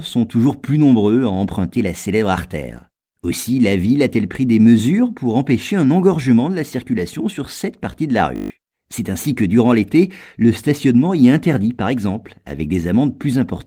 sont toujours plus nombreux à emprunter la célèbre artère. Aussi, la ville a-t-elle pris des mesures pour empêcher un engorgement de la circulation sur cette partie de la rue. C'est ainsi que durant l'été, le stationnement y est interdit, par exemple, avec des amendes plus importantes